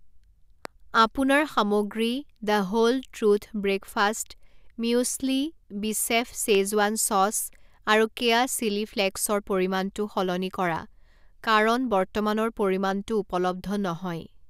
আপোনাৰ সামগ্ৰী the whole truth breakfast muesli বিচেফ শ্বেজৱান চচ আৰু কেয়া চিলি ফ্লেকছৰ পৰিমাণটো সলনি কৰা কাৰণ বৰ্তমানৰ পৰিমাণটো উপলব্ধ নহয়।